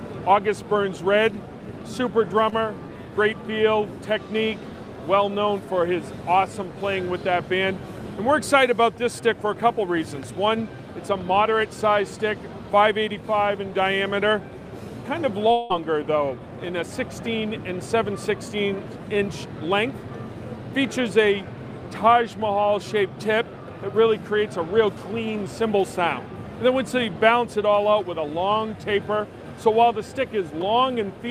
August Burns Red. Super drummer, great feel, technique, well known for his awesome playing with that band. And we're excited about this stick for a couple reasons. One, it's a moderate size stick, 585 in diameter, kind of longer though, in a 16 and 7 16 inch length. Features a Taj Mahal shaped tip that really creates a real clean cymbal sound. And then once you balance it all out with a long taper, so while the stick is long and